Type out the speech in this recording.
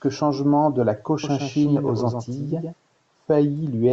changement de la Cochinchine aux Antilles faillit lui